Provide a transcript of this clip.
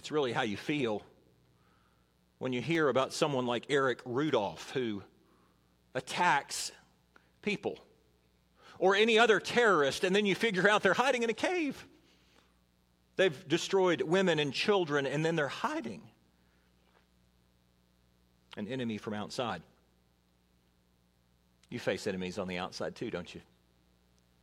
It's really how you feel when you hear about someone like Eric Rudolph who attacks people or any other terrorist, and then you figure out they're hiding in a cave. They've destroyed women and children, and then they're hiding an enemy from outside. You face enemies on the outside too, don't you?